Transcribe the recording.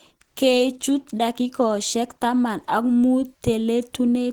Kochut dakikoshek taman ak mut cheletunen.